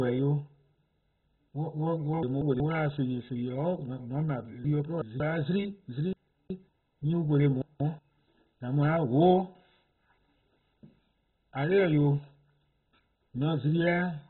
on 'an mu o goo'. :eh :korn dhih-eh, :on :se zimi-eh: 'de